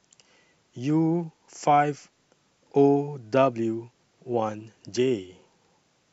U five O W one J